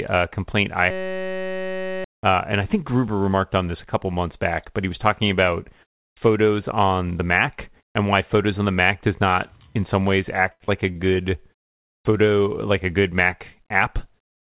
complaint I uh, and I think Gruber remarked on this a couple months back. But he was talking about photos on the Mac and why photos on the Mac does not, in some ways, act like a good photo, like a good Mac app